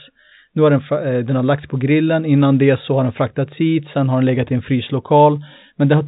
Nu har den, eh, den har lagts på grillen, innan det så har den fraktats hit, sen har den legat i en fryslokal. Men det har till